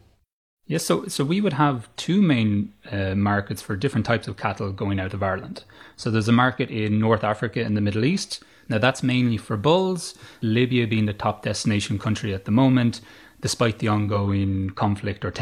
Yes, so so we would have two main uh, markets for different types of cattle going out of Ireland. So there's a market in North Africa and the Middle East. Now that's mainly for bulls. Libya being the top destination country at the moment, despite the ongoing conflict or